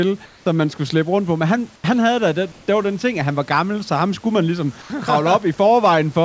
spil, som man skulle slæbe rundt på, men han, han havde da, det, det var den ting, at han var gammel, så ham skulle man ligesom kravle op i forvejen for,